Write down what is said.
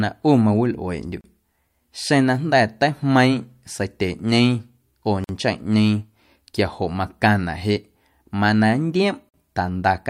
na ꞌu mawilꞌueeꞌndyuꞌ xeⁿ na jnda̱ teijmeiiⁿꞌ seityeꞌñeeⁿ oo ncheⁿꞌñeeⁿ quiajoꞌ macaⁿnaꞌ jeꞌ mana nntiomꞌ tanda